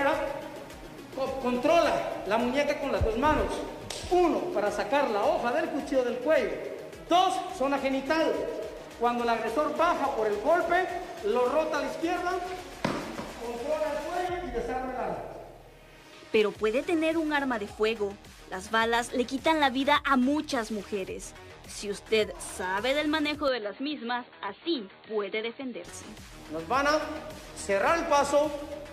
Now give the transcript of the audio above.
Controla la muñeca con las dos manos. Uno, para sacar la hoja del cuchillo del cuello. Dos, zona genital. Cuando el agresor baja por el golpe, lo rota a la izquierda, controla el cuello y desarma el arma. Pero puede tener un arma de fuego. Las balas le quitan la vida a muchas mujeres. Si usted sabe del manejo de las mismas, así puede defenderse. Nos van a cerrar el paso